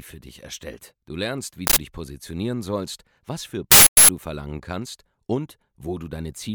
für dich erstellt. Du lernst, wie du dich positionieren sollst, was für Preise du verlangen kannst und wo du deine